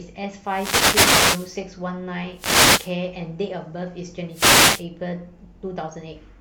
IS S five three Zero six one nine eight K and Date of birth IS twenty Third April two thousand and eight